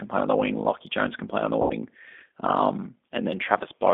can play on the wing. Lachie Jones can play on the wing. Um, and then Travis Boak,